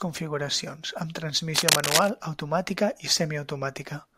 configuracions, amb transmissió manual, automàtica i semiautomàtica.